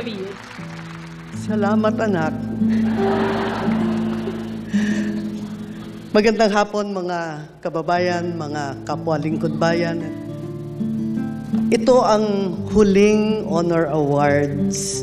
David. Salamat, anak. Magandang hapon mga kababayan, mga kapwa lingkod bayan. Ito ang huling honor awards